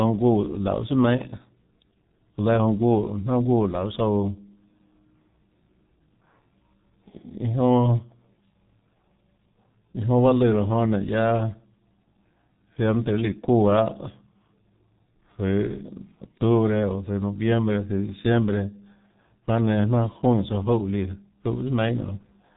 líã çuúã lahâ zøhå octubre oå zøhå noviembre zøhå diciembre jmaønâ nenã jnánhà juønè tsouã júhã líã júhã tsùà meinhâ nionê